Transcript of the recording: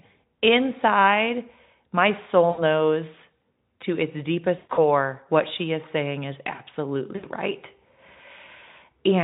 Inside, my soul knows to its deepest core what she is saying is absolutely right.